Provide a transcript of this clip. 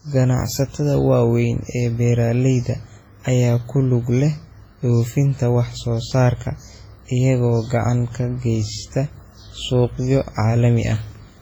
Ganacsatada waaweyn ee beeralayda ayaa ku lug leh dhoofinta wax-soo-saarka, iyagoo gacan ka geysta suuqyo caalami ah.